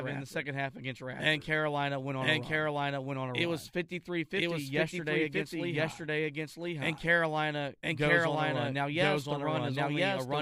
in the second half against Radford, and Carolina went on a run. It was 53 50 yesterday against Lehigh, and Carolina goes on a run. Now, yes, the